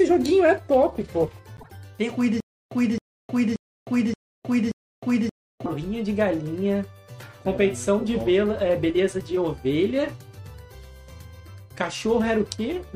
joguinho é top, pô. Tem corrida rinha de galinha, competição é, de bela, é, beleza de ovelha. Cachorro era o quê